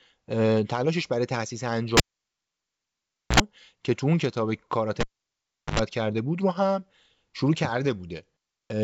تلاشش برای تاسیس انجمن که تو اون کتاب کارات صحبت کرده بود رو هم شروع کرده بوده